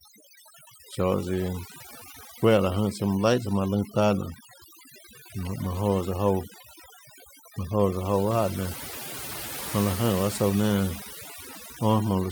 çønâ laã